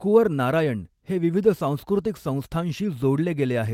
कुॅंवर नारायण हे विविध सांस्कृतिक संस्थांशी जोडले गेले